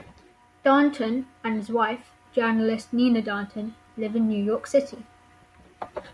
Darnton and his wife, journalist Nina Darnton, live in New York City.